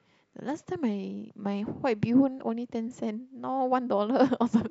last time my my white bee-hoon only ten cent now one dollar or something